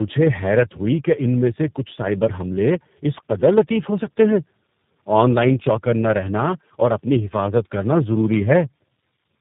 مجھے حیرت ہوئی کہ ان میں سے کچھ سائبر حملے اس قدر لطیف ہو سکتے ہیں۔ آن لائن چوکننا رہنا اور اپنی حفاظت کرنا ضروری ہے۔